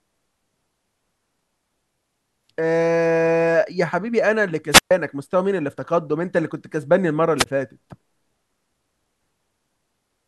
آه... يا حبيبي انا اللي كسبانك مستوى مين اللي في تقدم انت اللي كنت كسباني المرة اللي فاتت